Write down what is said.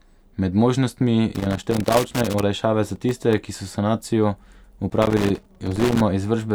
Med možnostmi je naštel davčne olajšave za tiste, ki so sanacijo opravili oziroma izvršbe